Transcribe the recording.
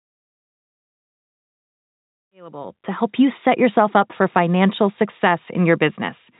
mention that I have a free guide available to help you set yourself up for financial success in your business.